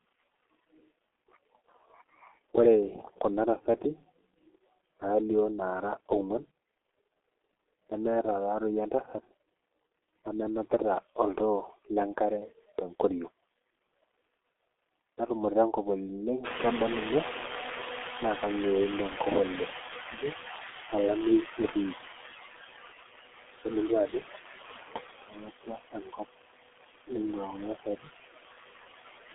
Ore Kuna tasati nalio nara ogwan nemeeta taadei entasat nemenapita oltoo lenkare tenkoriong, netumute ninye enkop kelio ninye naa kingiroin enkop oleng. kelio ajo olameyu etii naa kelio ajo kelakua enkop naingua Kuna tasati